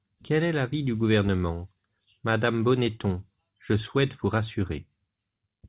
Quel est l’avis du Gouvernement ? Madame Bonneton, je souhaite vous rassurer.